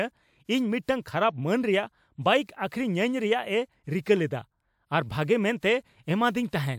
ᱤᱧ ᱢᱤᱫᱴᱟᱝ ᱠᱷᱟᱨᱟᱯ ᱢᱟᱹᱱ ᱨᱮᱭᱟᱜ ᱵᱟᱭᱤᱠ ᱟᱠᱷᱨᱤᱧᱟᱹᱧ ᱨᱮᱭᱟᱜ ᱮ ᱨᱤᱠᱟᱹ ᱞᱮᱫᱟ ᱟᱨ ᱵᱷᱟᱜᱮ ᱢᱮᱱᱛᱮᱭ ᱮᱢᱟᱫᱮᱧ ᱛᱟᱦᱮᱸᱫ